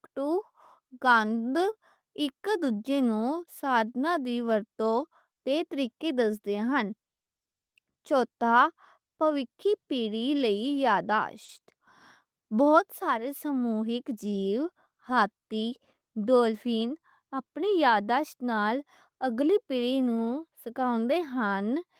کوکاتو، گونی اک دوجے نوں سادھنا دی ورتوں دے طریقے دس دے ہن۔ چوتھا پُشت در پُشت پیڑی لئی یادداشت، بہت سارے سماوک جیوں، ہاتھی، ڈالفن اپنی یادداشت نال اگلی پیڑی نوں سکھاؤندے ہن